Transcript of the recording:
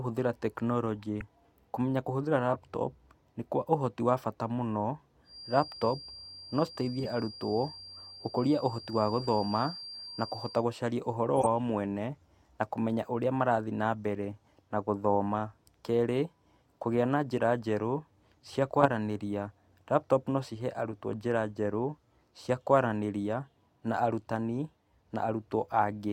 kũhũthĩra tekinoronjĩ, kũmenya kũhũthĩra laptop nĩ kwa ũhoti wa bata mũno. Laptop no citeithie arutwo gũkũria ũhoti wa gũthoma na kũhota gũcaria ũhoro wao mwene na kũmenya ũrĩa marathie na mbere na gũthoma. Kerĩ kũgĩa na njĩra njerũ cia kwaranĩria laptop no cihe arutwo njĩra njerũ cia kwaranĩria na arutani na arutwo angĩ.